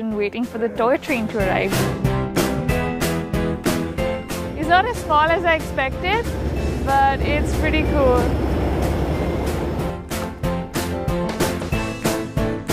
waiting for the toy train to arrive. It's not as small as I expected, but it's pretty cool.